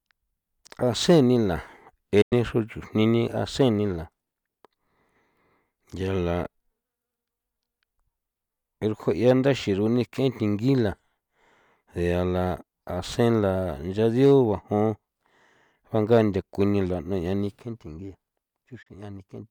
Ase ni la e ni xru chujni ni ase ni la ya la eljue 'ia ndaxi rune ke thingi la ea la asen la ncha dio bajon jua nga ntha kuni la meꞌa ni ken thingi chuxin 'ian ni ken